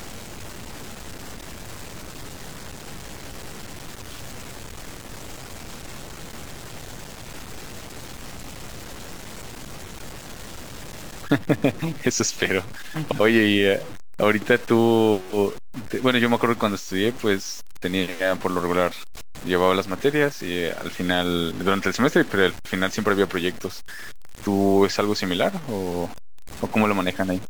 Eso espero. Oye, y eh, ahorita tú, te- bueno, yo me acuerdo que cuando estudié, pues tenía por lo regular, llevaba las materias y eh, al final, durante el semestre, pero al final siempre había proyectos. ¿Tú es algo similar o, o cómo lo manejan ahí?